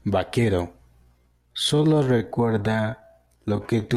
vaquero. Sólo recuerda lo que tu